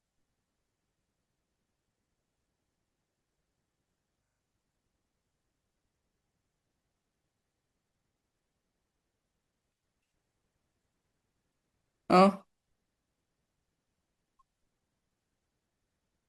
اه